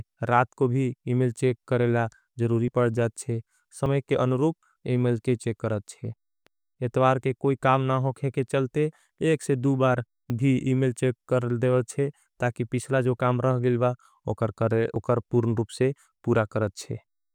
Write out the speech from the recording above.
रात को भी इमेल चेक करेला ज़रूरी पड़ जाथचे। समय के अनुरूप इमेल के चेक करचे एतवार के कोई काम। नहोँ के के चलते एक से दू बार भी इमेल चेक कर देखे। ताकि पिछला जो काम रह गिलबा उकर पूर्ण रूप से पूरा करचे।